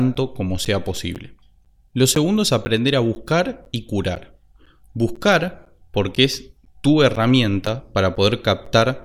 tanto como sea posible. Lo segundo es aprender a buscar y curar. Buscar porque es tu herramienta para poder captar